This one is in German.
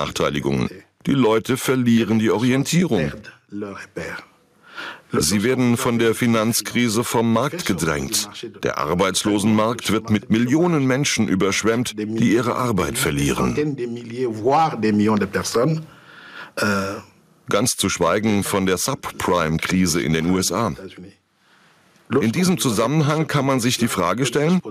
Benachteiligungen. Die Leute verlieren die Orientierung. Sie werden von der Finanzkrise vom Markt gedrängt. Der Arbeitslosenmarkt wird mit Millionen Menschen überschwemmt, die ihre Arbeit verlieren. Ganz zu schweigen von der Subprime-Krise in den USA. In diesem Zusammenhang kann man sich die Frage stellen,